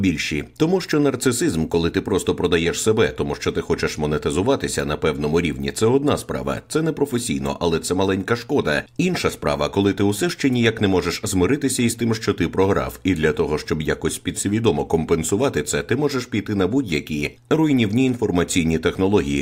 більші, тому що нарцисизм, коли ти просто продаєш себе, тому що ти хочеш монетизуватися на певному рівні, це одна справа. Це не професійно, але це маленька шкода. Інша справа, коли ти усе ще ніяк не можеш змиритися із тим, що ти програв, і для того, щоб якось підсвідомо компенсувати це, ти можеш піти на будь-які руйнівні інформаційні технології.